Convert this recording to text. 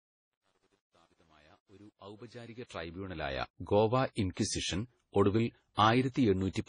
അറുപതിൽ സ്ഥാപിതമായ ഒരു ഔപചാരിക ട്രൈബ്യൂണലായ ഗോവ ഇൻക്വിസിഷൻ, ഒടുവിൽ ആയിരത്തിയെണ്ണൂറ്റി